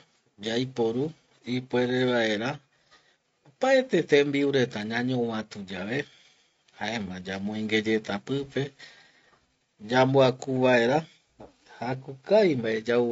yaiporu ipuere vaera, opaete tembiu reta ñañovatu yave jaema yamoingue yeta pipe, yamboaku vaera jaku kavi mbae yau